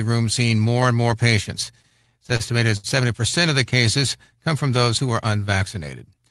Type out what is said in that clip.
rooms seeing more and more patients. It's estimated 70% of the cases come from those who are unvaccinated.